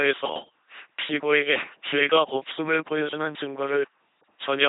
문서에서 피고에게 죄가 없음을 보여주는 증거를 전혀